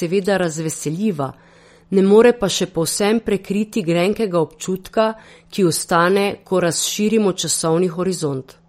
seveda razveseljiva, ne more pa še povsem prekriti grenkega občutka, ki ostane, ko razširimo časovni horizont.